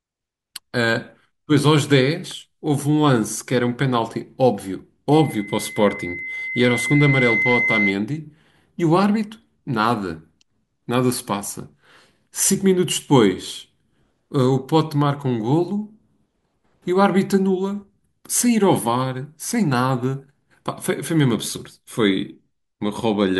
Ah, depois, aos 10 houve um lance que era um penalti óbvio, óbvio para o Sporting, e era o segundo amarelo para o Otamendi, e o árbitro, nada, nada se passa. Cinco minutos depois, ah, o Pote marca um golo e o árbitro anula, sem ir ao VAR, sem nada. Pá, foi, foi mesmo absurdo. Foi uma roubalheira.